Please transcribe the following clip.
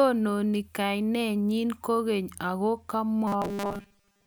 matononi kanenyin kokeny aku kamwowon